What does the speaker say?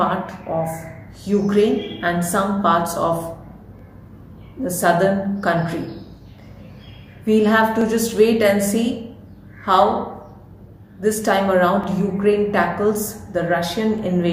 part of Ukraine and some parts of the southern country. We'll have to just wait and see how this time around, Ukraine tackles the Russian